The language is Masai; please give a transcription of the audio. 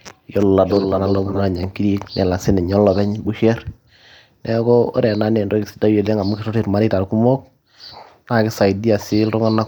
yiolo laduo tung'anak looponu anya nkirik nelak sininye olopeny busherr neeku ore ena naa entoki sidai oleng amu kitoti irmareita kumok naa kisaidia sii iltung'anak